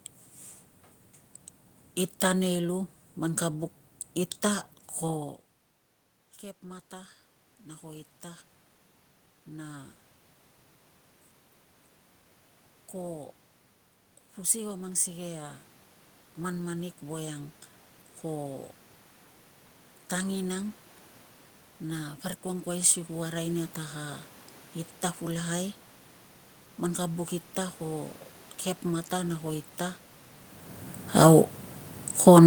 ita nei lu. Man ka buk ita ko kep mata na ko ita, na ko- pusi ko mang sikei a manmanik voiang ko tanginang, na parik ka angkuai si ku arai nia ta ka ita pulakai. Man ka buk ita ko kep mata na ko ita. Au ko nas